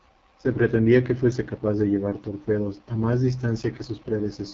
Se pretendía que fuese capaz de llevar torpedos a más distancia que sus predecesoras.